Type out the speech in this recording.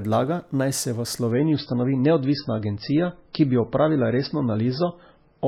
predlaga, naj se v Sloveniji ustanovi neodvisna agencija, ki bi opravila resno analizo